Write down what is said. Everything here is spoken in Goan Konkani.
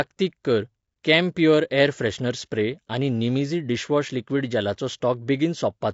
ताकतीक कर, कॅम्पुयर ऍर फ्रॅशनर स्प्रे आनी निमईझी डिशवॉश लिक्विड जॅलाचो स्टॉक बेगीन सोंपपाचो